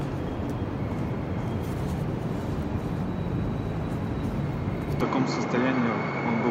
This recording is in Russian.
В таком состоянии он